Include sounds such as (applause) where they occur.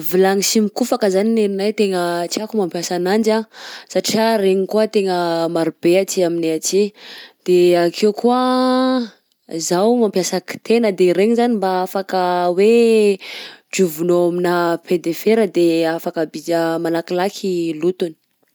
Vilagny sy mikofaka zany ny anahy tegna tiako mampiasa ananjy satria regny koa tegna maro be aty aminay aty; de akeo koa anh, izaho mampiasa kitay na de iregny zany mba afaka hoe diovinao aminà paille de fer de afaka bi (hesitation) malakilaky ny lotogny.